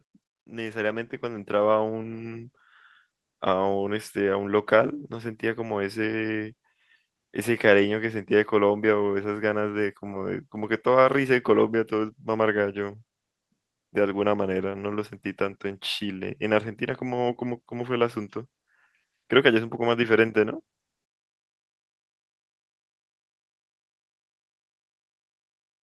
necesariamente cuando entraba a un, a un, este, a un local, no sentía como ese, ese cariño que sentía de Colombia o esas ganas de como de, como que toda risa de Colombia, todo es mamar gallo, de alguna manera. No lo sentí tanto en Chile. En Argentina, ¿cómo, cómo, cómo fue el asunto? Creo que allá es un poco más diferente, ¿no?